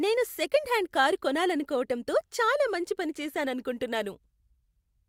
నేను second hand car కొనాలనుకొవటంతో చాలా మంచి పని చేశాననుకుంటున్నాను.